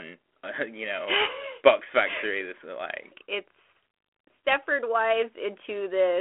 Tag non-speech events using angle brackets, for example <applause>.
<laughs> you know, box factory. This like it's Stepford Wives into this,